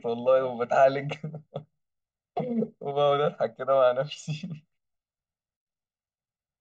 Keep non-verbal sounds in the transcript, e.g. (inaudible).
والله وبتعالج (laughs) وبقعد اضحك كده مع نفسي